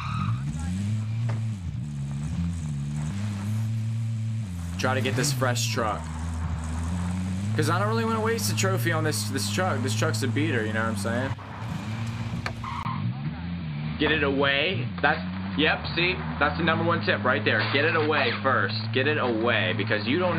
Try to get this fresh truck. Because I don't really want to waste a trophy on this, this truck. This truck's a beater, you know what I'm saying? Get it away. That's, yep, see? That's the number one tip right there. Get it away first. Get it away because you don't